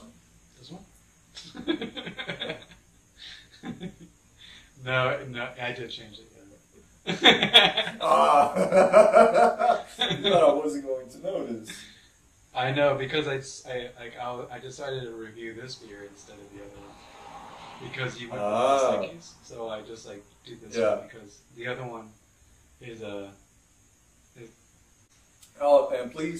time. This one. No, no, I did change it. Yeah. ah, no, I wasn't going to notice. I know because I, I like I'll, i decided to review this beer instead of the other one because you went ah. with the stickies, so I just like did this yeah. one because the other one is a. Uh, oh, and please